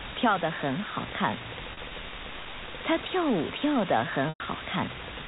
跳得很好看。他跳舞跳得很好看。